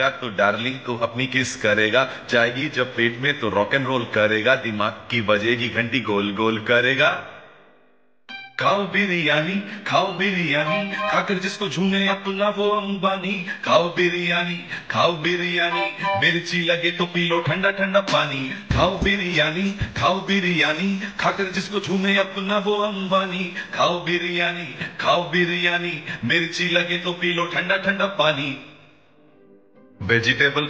तो डार्लिंग को अपनी किस करेगा जाएगी जब पेट में तो रॉक एंड रोल करेगा दिमाग की बजेगी घंटी गोल गोल करेगा खाओ बिरयानी खाओ बिरयानी खाकर जिसको झूमे अपना वो अंबानी खाओ बिरयानी खाओ बिरयानी मिर्ची लगे तो पी लो ठंडा ठंडा पानी खाओ बिरयानी खाओ बिरयानी खाकर जिसको झूमे अपना वो अंबानी खाओ बिरयानी खाओ बिरयानी मिर्ची लगे तो पी लो ठंडा ठंडा पानी वेजिटेबल